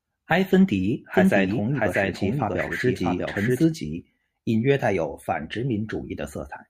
埃芬迪还在同一个时期发表诗集《沉思集》隐约带有反殖民主义的色彩